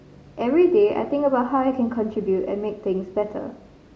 every day I think about how I can contribute and make things better